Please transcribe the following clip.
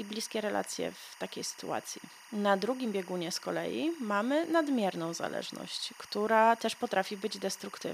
bliskie relacje w takiej sytuacji. Na drugim biegunie z kolei mamy nadmierną zależność, która też potrafi być destruktywna.